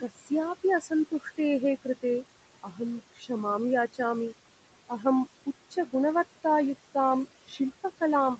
कस्यापि असन्तुष्टेः कृते अहं क्षमां याचामि, अहं उच्चगुणवत्तायुक्तां शिल्पकलां